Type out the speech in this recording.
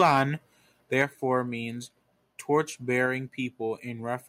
therefore, means torch-bearing people in reference